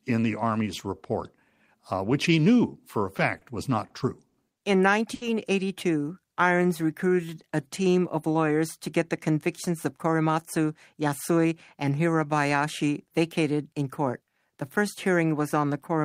in the Army's report, uh, which he knew for a fact was not true. In 1982, Irons recruited a team of lawyers to get the convictions of Korematsu, Yasui, and Hirabayashi vacated in court. The first hearing was on the